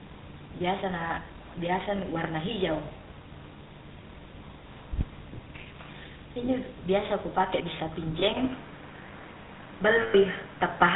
biasa na biasa nu warna hijau, injo biasa ku pake bissa pinjeng balloi tappa